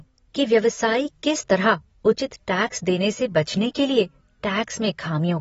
कि व्यवसायी किस तरह उचित टैक्स देने से बचने के लिए टैक्स में खामियों